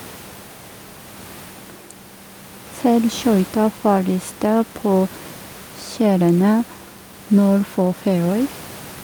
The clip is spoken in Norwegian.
Seilskøyta forliste på skjærene nord for Feøy.